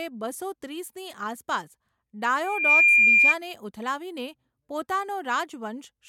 બસો ત્રીસની આસપાસ ડાયોડોટસ બીજાને ઉથલાવીને પોતાનો રાજવંશ